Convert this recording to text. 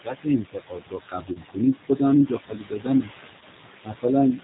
انتقاد رو قبول کنیم خود همین جا خالی دادنه مثلا